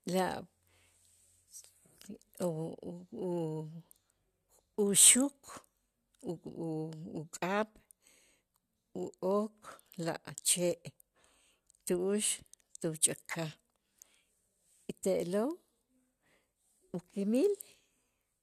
La uxuk u- u- uk'ab', u'ok la che' tu'ux tuchukaj y te'lo' ukimil,